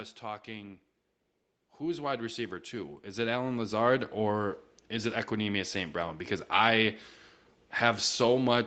us talking who's wide receiver two? Is it Allen Lazard or is it Equanimeous St. Brown? Because I have so much